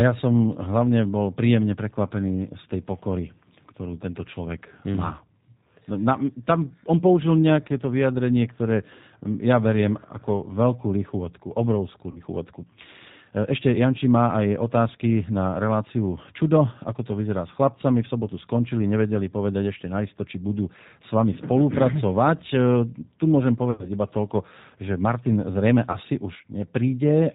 ja som hlavne bol príjemne prekvapený z tej pokory, ktorú tento človek mm. má. Na, tam on použil nejaké to vyjadrenie, ktoré mm, ja beriem ako veľkú lichôdku, obrovskú lichôdku. E, ešte Janči má aj otázky na reláciu Čudo, ako to vyzerá s chlapcami. V sobotu skončili, nevedeli povedať ešte najisto, či budú s vami spolupracovať. E, tu môžem povedať iba toľko, že Martin zrejme asi už nepríde